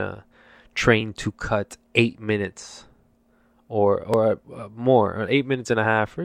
to train to cut 8 minutes or or uh, more, or uh, eight minutes and a half, or